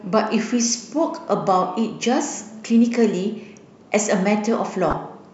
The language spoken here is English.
but if we spoke about it just clinically as a matter of law